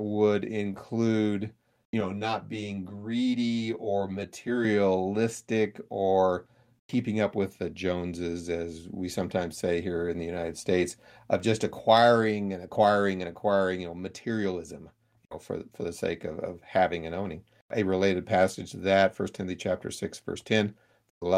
would include, you know, not being greedy or materialistic or keeping up with the Joneses, as we sometimes say here in the United States, of just acquiring and acquiring and acquiring, you know, materialism, you know, for for the sake of, of having and owning. A related passage to that, First Timothy chapter six, verse ten, the love